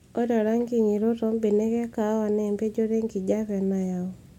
Ore orangi ngiro too mbenek e kaawa naa empejoto enkijiepe nayau